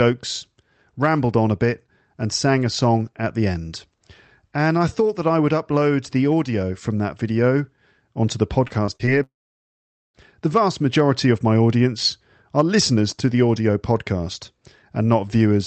jokes, rambled on a bit, and sang a song at the end. And I thought that I would upload the audio from that video onto the podcast here the vast majority of my audience are listeners to the audio podcast and not viewers